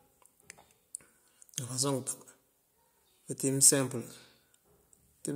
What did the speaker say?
dëëfasoŋ ngëëntëb, bëëntíim sempël. Bëëntíim